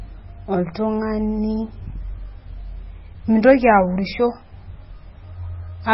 oltungani mintoki aurisho amu